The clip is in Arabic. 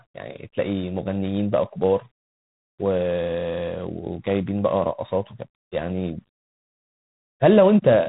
يعني تلاقي مغنيين بقى كبار و... وجايبين بقى رقصات وكده يعني هل لو انت